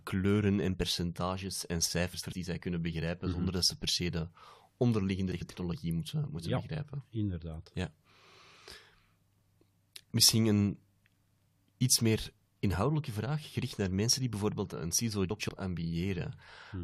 kleuren en percentages en cijfers die zij kunnen begrijpen, mhm. zonder dat ze per se de onderliggende technologie moeten, moeten ja, begrijpen. Inderdaad. Ja. Misschien een iets meer inhoudelijke vraag, gericht naar mensen die bijvoorbeeld een CISO-job ambiëren.